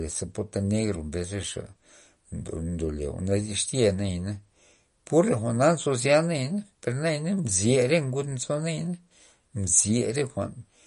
zapote negro mbes re xa ndole jwa'na dixtya nayana pur re jwa'na nzo nayana per nayana mzi re ngud nzo nayana mzi re jwa'n